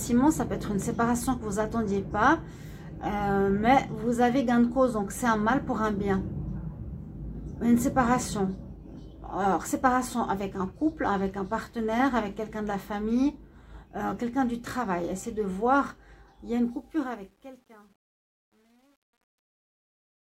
ça peut être une séparation que vous attendiez pas. Euh, mais vous avez gain de cause, donc c'est un mal pour un bien. Une séparation. Alors, séparation avec un couple, avec un partenaire, avec quelqu'un de la famille. Euh, quelqu'un du travail. Essayez de voir, il y a une coupure avec quelqu'un, mais vous êtes sortant